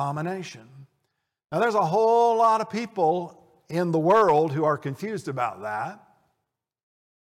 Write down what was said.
abomination. Now, there's a whole lot of people in the world who are confused about that.